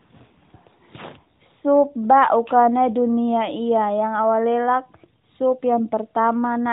Sup bauk a nai dunia ia yang au alelak sup yang pertama